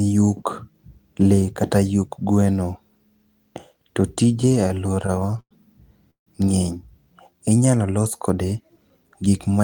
yuk lee kata yuk gweno. To tije e alworawa ng'eny. Inyalo los kode gik ma